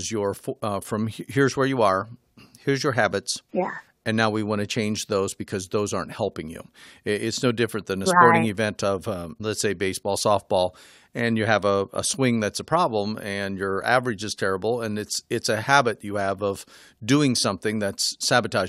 your uh, from here's where you are, here's your habits. Yeah and now we want to change those because those aren't helping you. It's no different than a sporting right. event of, um, let's say, baseball, softball and you have a, a swing that's a problem and your average is terrible and it's it's a habit you have of doing something that's sabotaging